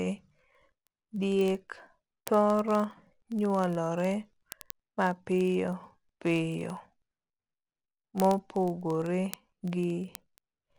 diek thoro nyuolore mapiyo piyo mopogore gi